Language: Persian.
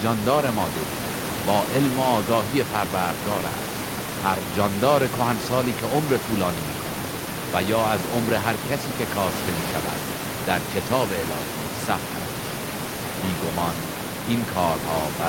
جاندار ای با علم و آگاهی پروردگار است هر جاندار کهنسالی که عمر طولانی می کند و یا از عمر هر کسی که کاسته می شود در کتاب الهی ثبت است بیگمان این کارها